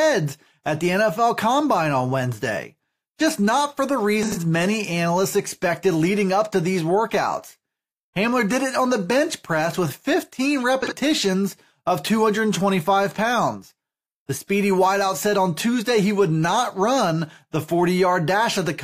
heads at the NFL Combine on Wednesday just not for the reasons many analysts expected leading up to these workouts. Hamler did it on the bench press with 15 repetitions of 225 pounds. The speedy wideout said on Tuesday he would not run the 40 yard dash at the